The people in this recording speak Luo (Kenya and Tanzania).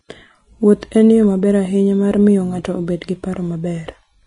Wuoth en yo maber ahinya mar miyo ng'ato obed gi paro maber.